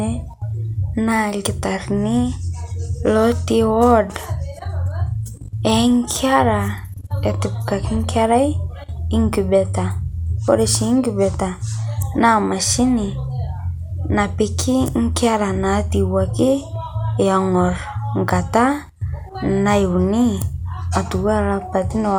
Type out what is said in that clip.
tenewueji naa kiltarini otii ward orngerraa naatii incubator oree oshii incubator naa mashinini napiki inkeraa naitowoki erong nkata naiuni tiatua lapain